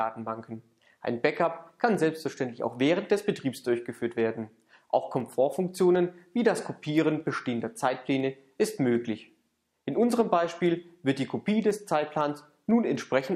Serverdatenbanken. Ein Backup kann selbstverständlich auch während des Betriebs durchgeführt werden. Auch Komfortfunktionen wie das Kopieren bestehender Zeitpläne ist möglich. In unserem Beispiel wird die Kopie des Zeitplans nun entsprechend